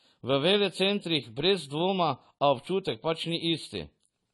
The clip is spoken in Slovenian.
V velecentrih brez dvoma, a občutek pač ni isti.